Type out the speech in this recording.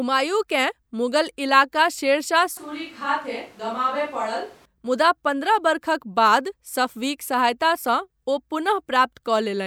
हुमायूँकेँ मुग़ल इलाका शेरशाह सूरीक हाथेँ गमाबय पड़ल मुदा पन्द्रह वर्षक बाद सफवीक सहायतासँ ओ पुनः प्राप्त कऽ लेलनि।